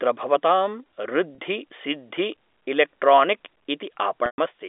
भवतां ऋद्धि सिद्धि इलेक्ट्रोनिक् इति आपणमस्ति